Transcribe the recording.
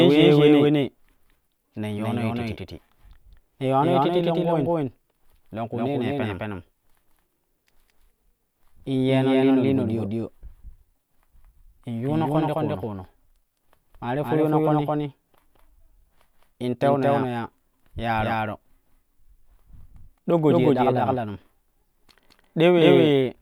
uleen shei ulene nen yono yititi ne yulena yititi longku ulen li-ongkunee nei penomi in yeno in lii no ti po ɗiya in yuno ƙon ti kuuno maa ti fi yuuno ƙoni in teuno ya yaaro do goji ye daklanum de ule